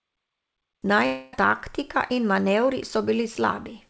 Najina taktika in manevri so bili slabi.